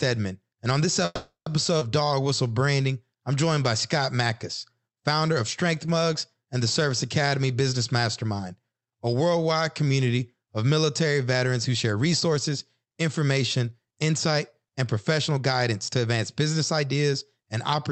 Stedman, and on this episode of Dog Whistle Branding, I'm joined by Scott Mackes, founder of Strength Mugs and the Service Academy Business Mastermind, a worldwide community of military veterans who share resources, information, insight, and professional guidance to advance business ideas and